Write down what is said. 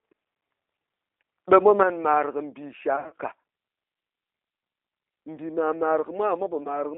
ɓe mwa man màr kɨ mbì shal ka. Mbì màr-màr kɨ mwa, mwa pò màr kɨ